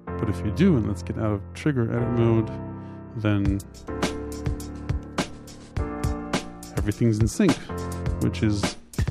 But if you do, and let's get out of trigger edit mode, then everything's in sync, which is